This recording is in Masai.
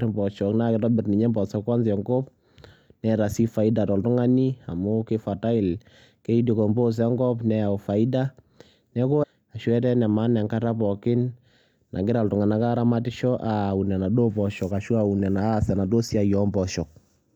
inaduoo pooshho naa kitobir ninye mpoosho kuansa enkop. neta sii faida toltungani amu ki fertile ki decompose enkop neyau faida. neeku ashu etaa ene maana enkata pookin nagira iltunganak aaramatisho, aun inaduo poosho ashu aas enaduo siai ompooshok.